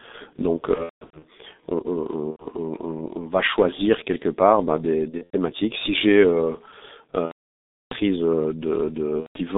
Donc, on, va choisir quelque part ben, des, thématiques. Si j'ai entreprise de, qui